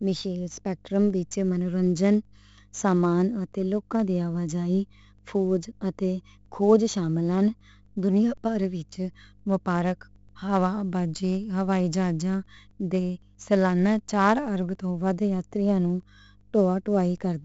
Michel spectrum وچ منورنجن، سامان اتے لوکاں دی آوازائی، فوج اتے کھوج شامل ہن، دنیا بھر وچ وپارک ہوابازی، ہوائی جہازاں دے سالانہ چار ارب توں ودھ یاتریاں نوں ٹرانسپورٹ کر